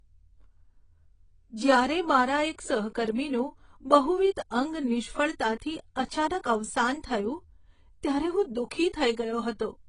જ્યારે મારા એક સહકર્મીનું બહુવિધ અંગ નિષ્ફળતાથી અચાનક અવસાન થયું, ત્યારે હું દુઃખી થઈ ગયો હતો.